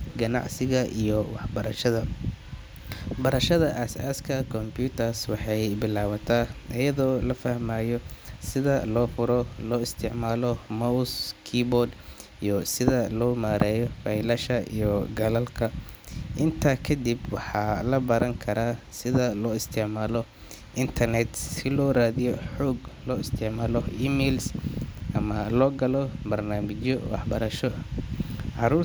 ganacsiga iyo waxbarashada. Barashada aasaaska computer waxay bilaabataa iyadoo la fahmayo sida loo furo, loo isticmaalo mouse, keyboard iyo sida loo maareeyo faylasha iyo galalka. Intaas kadib, waxaa la baran karaa sida loo isticmaalo internet si loo raadiyo xog, loo isticmaalo email, ama loo galo barnaamijyo waxbarasho. Carruurta,